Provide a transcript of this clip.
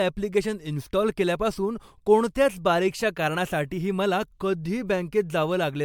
application install केल्यापासून कोणत्याच बारीकशा कारणासाठीही मला कधी बँकेत जावं लागलेलं